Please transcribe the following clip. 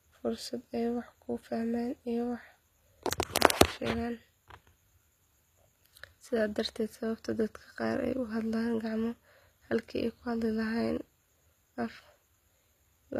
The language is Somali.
fursad ay wax ku fahmaan iyo wax ku sheegaan sidaas darteed sababta dadka qaar ay u hadlaan gacmo halkii ay af ku hadli lahaayeen